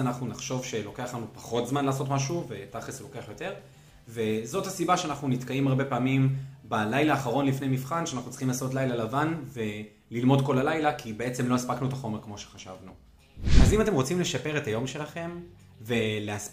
אנחנו נחשוב שלוקח לנו פחות זמן לעשות משהו, ותכלס לוקח יותר. וזאת הסיבה שאנחנו נתקעים הרבה פעמים בלילה האחרון לפני מבחן, שאנחנו צריכים לעשות לילה לבן וללמוד כל הלילה, כי בעצם לא הספקנו את החומר כמו שחשבנו. אז אם אתם רוצים לשפר את היום שלכם, ולהספיק